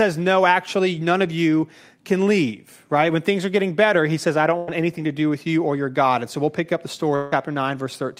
says, No, actually, none of you can leave, right? When things are getting better, he says, I don't want anything to do with you or your God. And so we'll pick up the story, chapter 9, verse 13.